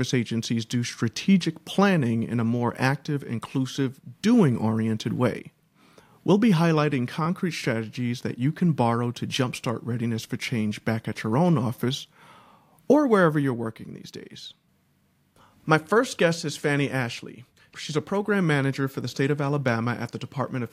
agencies do strategic planning in a more active, inclusive, doing oriented way. We'll be highlighting concrete strategies that you can borrow to jumpstart readiness for change back at your own office or wherever you're working these days. My first guest is Fannie Ashley. She's a program manager for the state of Alabama at the Department of